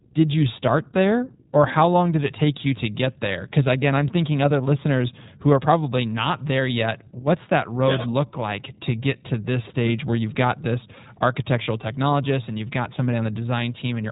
did you start there? Or how long did it take you to get there? Because again, I'm thinking other listeners who are probably not there yet. What's that road yeah. look like to get to this stage where you've got this architectural technologist and you've got somebody on the design team and you're